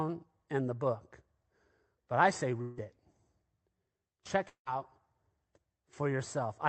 and the book. But I say, read it. Check out for yourself. I